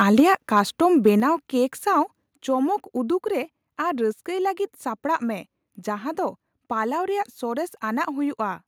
ᱟᱞᱮᱭᱟᱜ ᱠᱟᱥᱴᱚᱢ ᱵᱮᱱᱟᱣ ᱠᱮᱠ ᱥᱟᱶ ᱪᱚᱢᱚᱠ ᱩᱫᱩᱜ ᱨᱮ ᱟᱨ ᱨᱟᱹᱥᱠᱟᱹᱭ ᱞᱟᱹᱜᱤᱫ ᱥᱟᱯᱲᱟᱜ ᱢᱮ ᱡᱟᱦᱟ ᱫᱚ ᱯᱟᱞᱟᱣ ᱨᱮᱭᱟᱜ ᱥᱚᱨᱮᱥ ᱟᱱᱟᱜ ᱦᱩᱭᱩᱜᱼᱟ ᱾